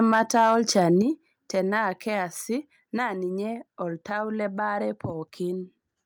entemata olchani tenaa keasi naa ninye oltau le baare pookin.